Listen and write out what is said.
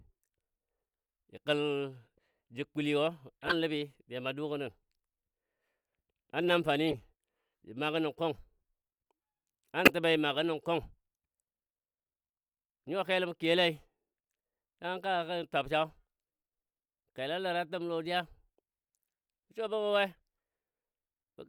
ja kel jəg kuligɔ an ləbi ja ma du gɔ nən an namfani ja magən nə kung, an təbei ja magən nə kung, nyuwa kelo mə kiyolei an ka ka twabso kelo a lara təm lodiya bə suwa bəngɔ we? bə